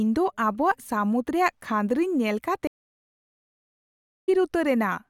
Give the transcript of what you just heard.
ᱤᱧᱫᱚ ᱟᱵᱚᱣᱟᱜ ᱥᱟᱹᱢᱩᱫ ᱨᱮᱭᱟᱜ ᱠᱷᱟᱹᱫᱽᱨᱤᱧ ᱧᱮᱞ ᱠᱟᱛᱮ ᱛᱷᱤᱨ ᱩᱛᱟᱹᱨ ᱮᱱᱟ ᱾